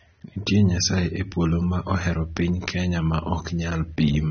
Nitie NYASAYE e polo ma ohero piny Kenya ma ok nyal pim.